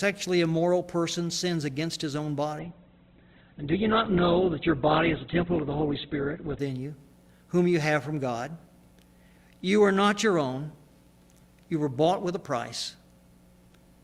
sexually immoral person sins against his own body? And do you not know that your body is a temple of the Holy Spirit within you, whom you have from God? You are not your own. You were bought with a price.